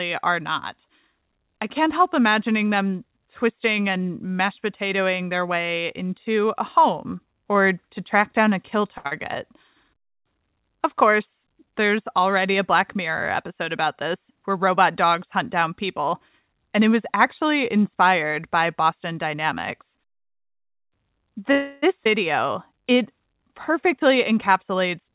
are not. I can't help imagining them twisting and mashed potatoing their way into a home or to track down a kill target. Of course, there's already a Black Mirror episode about this where robot dogs hunt down people, and it was actually inspired by Boston Dynamics. This video, it perfectly encapsulates